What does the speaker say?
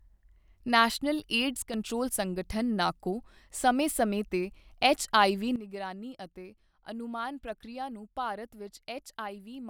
national AIDS control ਸੰਗਠਨ NACO, ਸਮੇਂ ਸਮੇਂ ਤੇ ਐਚਆਈਵੀ ਨਿਗਰਾਨੀ ਅਤੇ ਅਨੁਮਾਨ ਪ੍ਰਕਿਰਿਆ ਨੂੰ ਭਾਰਤ ਵਿੱਚ ਐਚਆਈਵੀ